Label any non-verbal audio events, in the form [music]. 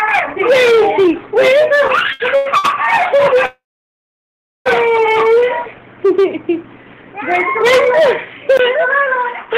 Where is she? Where is she? Where's she? [laughs]